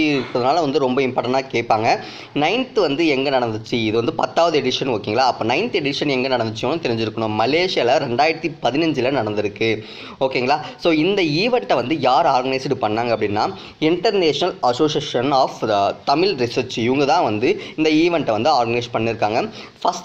இருக்கிறதுனால வந்து ரொம்ப இம்பார்ட்டண்ட்டாக கேட்பாங்க நைன்த்து வந்து எங்கே நடந்துச்சு இது வந்து பத்தாவது எடிஷன் ஓகேங்களா அப்போ நைன்த் எடிஷன் எங்கே நடந்துச்சுன்னு தெரிஞ்சிருக்கணும் மலேசியாவில் ரெண்டாயிரத்தி பதினஞ்சில் நடந்திருக்கு ஓகேங்களா ஸோ இந்த ஈவெண்ட்டை வந்து யார் ஆர்கனைஸ்டு பண்ணாங்க அப்படின்னா international association of Tamil research இவங்க தான் வந்து இந்த ஈவெண்ட்டை வந்து ஆர்கனைஸ் பண்ணியிருக்காங்க ஃபஸ்ட்டு